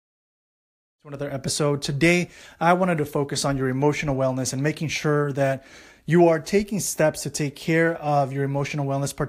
Thanks for tuning in to another episode. Today, I wanted to focus on your emotional wellness and making sure that you are taking steps to take care of your emotional wellness,